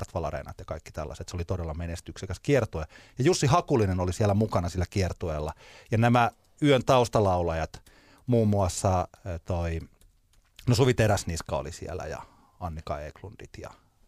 Hartwall Areenat ja kaikki tällaiset. Se oli todella menestyksekäs kiertue. Ja Jussi Hakulinen oli siellä mukana sillä kiertueella. Ja nämä yön taustalaulajat, muun muassa eh, toi, no Suvi Teräsniska oli siellä ja Annika Eklundit ja